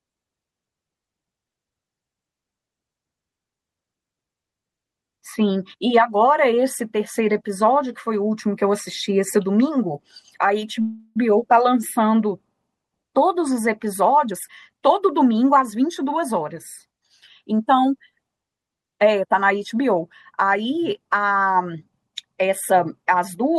sim. E agora, esse terceiro episódio, que foi o último que eu assisti esse domingo, a HBO tá lançando todos os episódios todo domingo às 22 horas. Então, é, tá na HBO. Aí, a essa, as duas